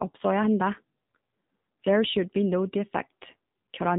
없어야 한다. There should be no defect. 결함이